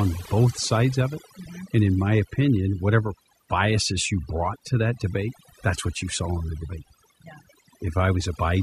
on both sides of it. Mm-hmm. And in my opinion, whatever biases you brought to that debate, that's what you saw in the debate. Yeah. If I was a Biden